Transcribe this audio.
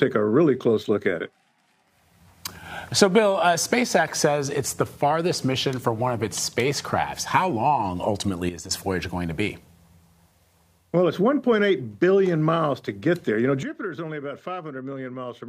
take a really close look at it. So, Bill, uh, SpaceX says it's the farthest mission for one of its spacecrafts. How long, ultimately, is this voyage going to be? Well, it's 1.8 billion miles to get there. You know, Jupiter is only about 500 million miles from